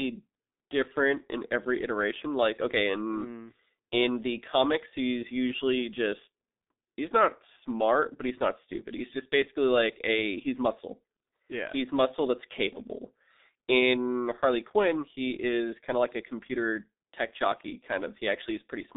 different in every iteration like okay in mm. in the comics he's usually just he's not smart but he's not stupid he's just basically like a he's muscle yeah he's muscle that's capable in Harley Quinn, he is kind of like a computer tech jockey, kind of. He actually is pretty